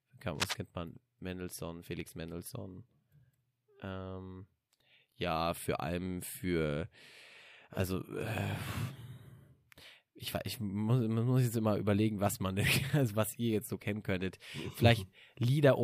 Was kennt man? Mendelssohn, Felix Mendelssohn. Ähm, ja, vor allem für also, äh, ich, ich muss, muss jetzt immer überlegen, was man, also was ihr jetzt so kennen könntet. Vielleicht Lieder